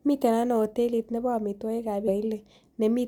Miten ano hotelit ne po amiitwogikap biik kiswahili neemiten